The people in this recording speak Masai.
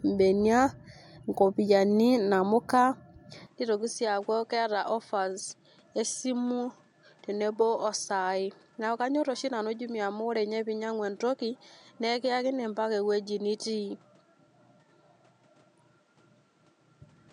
imbenia, inkopiyiani, inamuka nitoki sii aaku keeta offers esimu tenebo osai. neeku kanyorr oshi nanu jumia amu ore inye pinyiang'u entoki naa ekiyakini ampaka ewueji nitii.